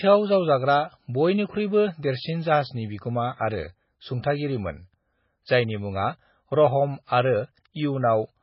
लैथोआव जावजाग्रा बयनिख्रुयबो देरसिन जाहाजनि बिगुमा आरो सुंथागिरिमोन, जायनि मुङा रहम आरो इयुनाव